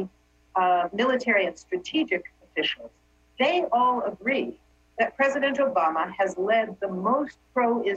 uh, military and strategic officials, they all agree that President Obama has led the most pro